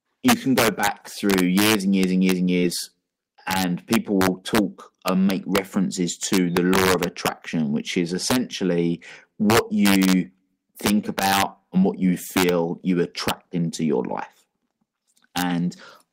you can go back through years and years and years and years, and people will talk and make references to the law of attraction, which is essentially what you think about and what you feel you attract into your life. And